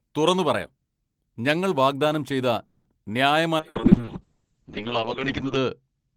തുറന്നുപറയാം, ഞങ്ങൾ വാഗ്ദാനം ചെയ്ത ന്യായമായ പ്രതിഫലം നിങ്ങൾ അവഗണിക്കുന്നത്